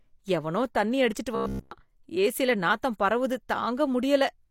எவனோ தண்ணி அடிச்சிட்டு வந்து இருக்கான் ஏசில நாத்தம் பரவுது தாங்க முடியல.